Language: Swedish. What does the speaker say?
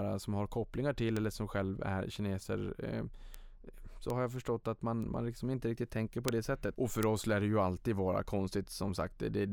här som har kopplingar till eller som själv är kineser eh, så har jag förstått att man, man liksom inte riktigt tänker på det sättet. Och för oss lär det ju alltid vara konstigt som sagt. Det, det